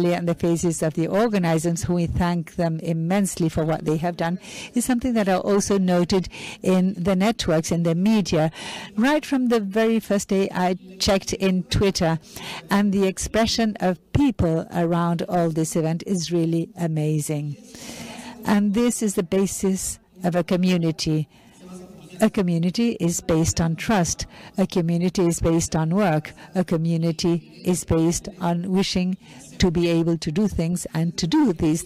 on the faces of the organizers, who we thank them immensely for what they have done, is something that I also noted in the networks, in the media. Right from the very first day I checked in Twitter, and the expression of people around all this event is really amazing. And this is the basis of a community a community is based on trust. A community is based on work. A community is based on wishing to be able to do things and to do these